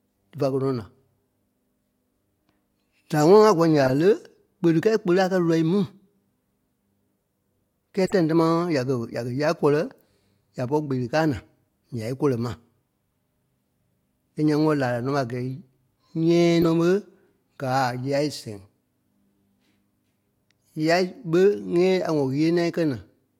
dífa kɛ́ nɔ́ na. Da ŋɔ́nɔ ŋá gɔlɔŋ ǹya ɓa lé? Kpeli, kpeli a kɛ́ lɔii mu. Kɛ́ɛ tãi támaa yà kɛ- yà kɛ̀ yá kɔlɛ, ya pɔ̂ri kpeli káai na ǹyai kɔlɛ ma. Kɛ́ɛ ńyaŋ ŋɔ̂ laa lai nɔ́ ɓa gɛ́ɛ nyɛ̃ɛ nɔ́ ɓé gáa a yâi sɛŋ. Yâi ɓé nyɛ̃ɛ a ŋɔ ɣéniɛi kɛ́ na